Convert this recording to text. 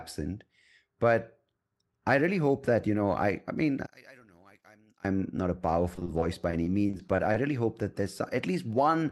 absent but i really hope that you know i i mean i, I don't know I, i'm i'm not a powerful voice by any means but i really hope that there's at least one